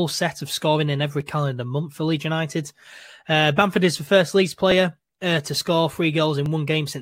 set of scoring in every calendar month for Leeds United. Uh, Bamford is the first Leeds player to score three goals in one game since